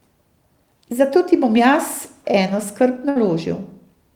Zato ti bom jaz eno skrb naložil.